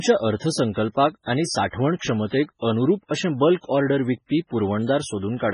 अर्थसंकल्पाक आनी साठवण क्षमतेक अनुरूप अशे बल्क ऑर्डर विकपी पुरवणदार सोदून काडात.